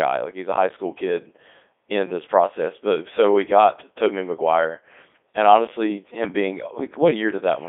guy, like he's a high school kid in this process. But so we got Tobey Maguire, and honestly, him being like, what year did that one